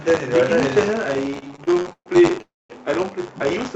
beginner channel I don't Play I don't Play I used to